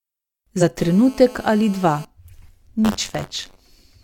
Za trenutek ali dva, nič več.